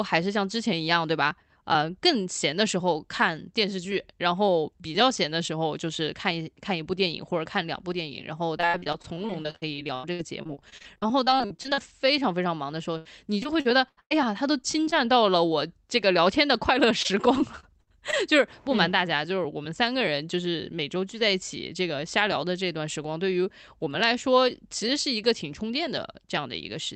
还是像之前一样，对吧？呃，更闲的时候看电视剧，然后比较闲的时候就是看一、看一部电影或者看两部电影，然后大家比较从容的可以聊这个节目。然后当你真的非常非常忙的时候，你就会觉得，哎呀，他都侵占到了我这个聊天的快乐时光。就是不瞒大家，就是我们三个人就是每周聚在一起这个瞎聊的这段时光，对于我们来说其实是一个挺充电的这样的一个时